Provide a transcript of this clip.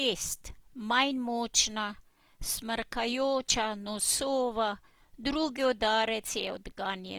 pest, manj močna, smrkajoča nosova, drugi udarec je od